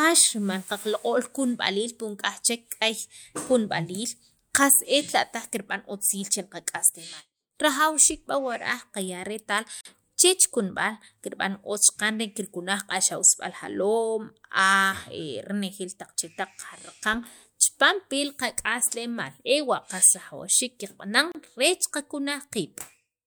rimal kaqloq'o'l kunb'aliil pi nik'yaj chek k'ay kunb'aliil, qas etla' taj kirb'an otziil che qak'aslemaal rajawxiik b'awa' ra'aj qaya' retal chech kunb'al kirb'an otz chaqan re kirkunaj k'axawsab'al jaloom, aj, renejeel taq chetaq qaraqan chapam pi qak'aslemaal ewa' qas rajawxiik qib'anan reech qakunaj qiib'.